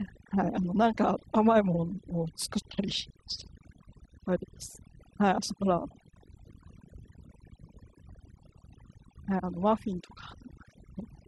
はい。あの、なんか甘いものを作ったり 食べてます。はい。朝から、はい。あの、マフィンとか、